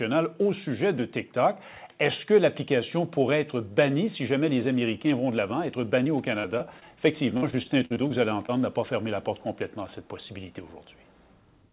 nationale au sujet de TikTok. Est-ce que l'application pourrait être bannie si jamais les Américains vont de l'avant, être bannie au Canada? Effectivement, Justin Trudeau, vous allez entendre, n'a pas fermé la porte complètement à cette possibilité aujourd'hui.